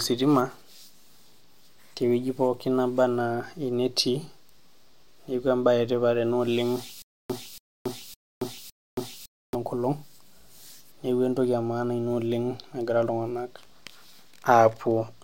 ositima, tewueji pookin naba enaa enetii. Neku ebae etipat ena oleng enkolong, neku entoki emaana ina oleng egira iltung'anak apuo